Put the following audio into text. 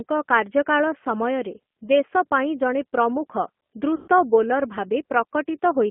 ତାଙ୍କ କାର୍ଯ୍ୟକାଳ ସମୟରେ ଦେଶପାଇଁ ଜଣେ ପ୍ରମୁଖ ଦ୍ରୁତ ବୋଲର ଭାବେ ପ୍ରକଟିତ